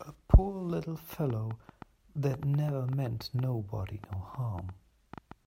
A poor little fellow that never meant nobody no harm!